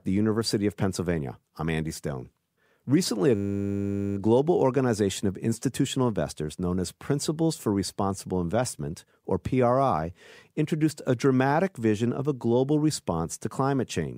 the University of Pennsylvania. I'm Andy Stone. Recently, a global organization of institutional investors known as Principles for Responsible Investment, or PRI, introduced a dramatic vision of a global response to climate change.